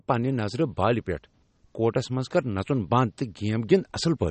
پننِہ نظرٕ بالِہ پیٹھ۔ کورٹس منز کر نژُن بند تہٕ گیم گِند اصل